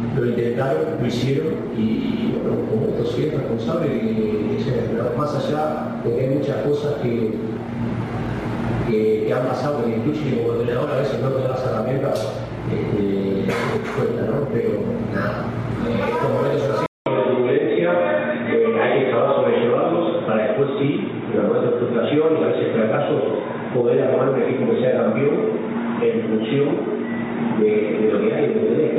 lo intentaron, lo hicieron y bueno, como esto es responsable y, más allá de que hay muchas cosas que, que, han pasado que como entrenador a veces no te las herramientas este, cuenta, ¿no? Pero nada, eh, estos momentos así son de turbulencia, eh, hay que saber sobrellevarlos para después sí, en los momentos de frustración y a veces fracasos, poder armar un equipo que sea campeón en función de, lo que hay, de que entender,